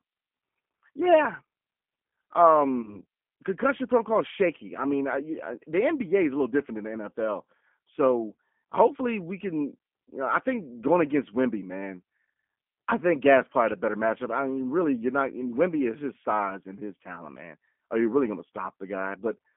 yeah, um, concussion protocol is shaky. I mean, I, the NBA is a little different than the NFL, so hopefully we can. You know, I think going against Wemby, man, I think Gaff's probably the better matchup. I mean, really, you're not. Wemby is his size and his talent, man. Are you really going to stop the guy? But